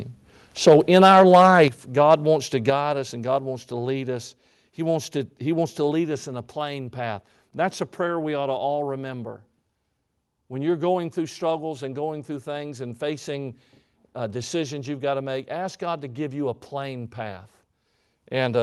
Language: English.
So in our life, God wants to guide us and God wants to lead us. He wants to, he wants to lead us in a plain path. That's a prayer we ought to all remember. When you're going through struggles and going through things and facing uh, decisions you've got to make, ask God to give you a plain path. And